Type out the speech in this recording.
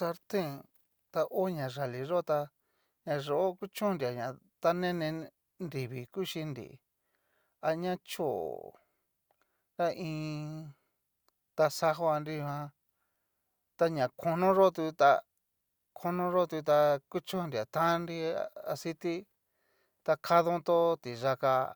salten ta ho na yali yó tá, nayó kuchonria ná ta nene nrivii kuxhinri, aña chó ta iin taxajo a nrujuan ta ña kono yo tu ta kono yo tu ta kuchonria tanri aciti ta kadon tó tiyaka